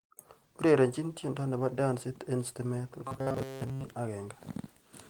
Urerenji tyendo nebo dansit eng stimet ngokagotyen ni agenge